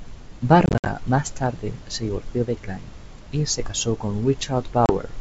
Barbara más tarde se divorció de Klein y se casó con Richard Bauer.